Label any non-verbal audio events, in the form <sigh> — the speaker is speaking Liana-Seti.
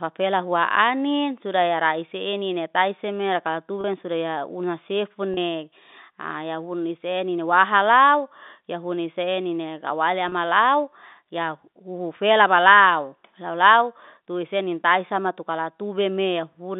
fafela hua anin, suda yara isenin ni taise me rakatuba suda ya una sefune. Ayahune senine wahalau, yahun esenine wahalau, ya huni senine kawalya malau, ya hufela malau. <noise> lalau tu esenin taisa matuka tubeme ya